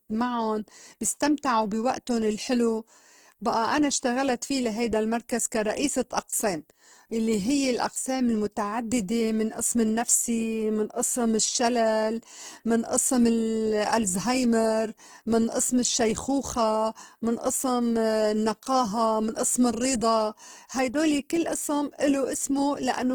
معن، استمتعو بي وئتُن الحلو. بئا أنا اشتغلت في لهيدا المركز كرئيسة أقسام الّي هي الأقسام المُتعدّدة من ئسم النّفسي، من ئسم الشّلل، من ئسم ال- الزْهايمر، من ئسم الشّيخوخة، من ئسم النّقاهة، من ئسم الرِّضا، هيدول كل ئسم إلو إسمو لأنّو